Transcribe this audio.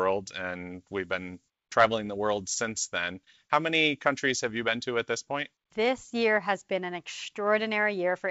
world and we've been traveling the world since then how many countries have you been to at this point this year has been an extraordinary year for